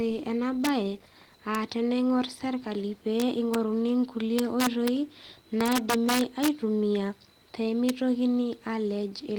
ena baye aa teneing'orr serkali pee ing'oruni inkulie oitoi naidimi aitumia pemitokini alej